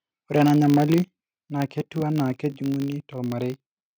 ore ena nyamali naa ketiu anaa kejunguni tolmarei